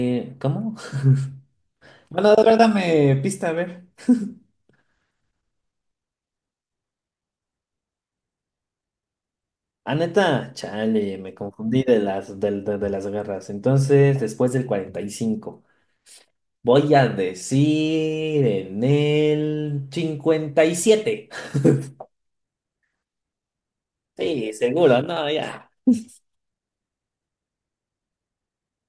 ¿Cómo? Bueno, de verdad me pista, a ver. Ah, neta, chale, me confundí de las, del- de, de las guerras. Entonces, después del 45, voy a decir en el 57. Sí, seguro, no, ya.